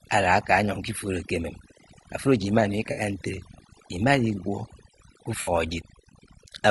áháyong ké ifúe ñe ké émem. Afule ajid imáinúng ikaya ntélé imàiligúo kú úfọk ajid